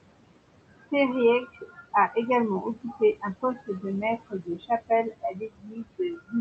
Sérieyx a également occupé un poste de maître de chapelle à l'église de